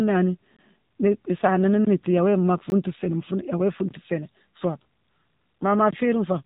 naani nii-isaana nu niitti; yoowo yéé mmaa fuuntu siini, yaawoo yéé fuuntu siini soobe. Maa ma féérine foo,